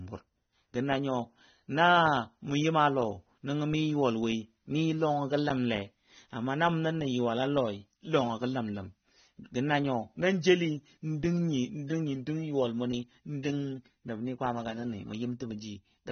bur namʊ yəma lɔmi yuwal wɔi mi lɔngɔ gə ləmle amma na mu nəngənə yuwa l lɔi gə lam ləm gəna nyo nan jeli n dinnyi n din yuwal mʊni din nəbni kwaama ga nəni mʊ yim jibɔ jiigə